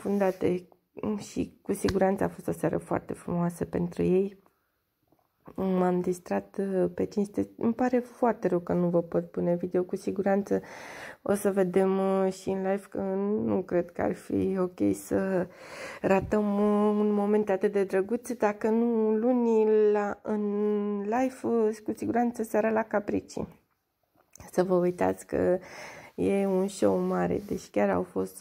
înfundate și cu siguranță a fost o seară foarte frumoasă pentru ei m-am distrat uh, pe cinste. Îmi pare foarte rău că nu vă pot pune video. Cu siguranță o să vedem uh, și în live că nu cred că ar fi ok să ratăm uh, un moment atât de drăguț. Dacă nu luni la, în live, cu siguranță seara la Capricii. Să vă uitați că E un show mare, deci chiar au fost